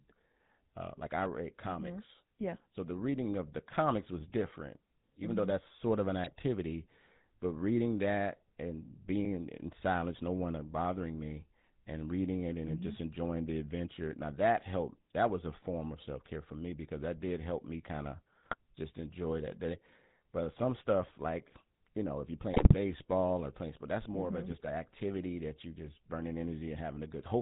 Uh, like I read mm-hmm. comics. Mm-hmm. Yeah. So the reading of the comics was different, even mm-hmm. though that's sort of an activity, but reading that and being in silence, no one bothering me and reading it and mm-hmm. just enjoying the adventure. Now that helped. That was a form of self care for me because that did help me kind of just enjoy that day. But some stuff like, you know, if you're playing baseball or playing sport, that's more mm-hmm. of a mm-hmm. just an activity that you just burning energy and having a good,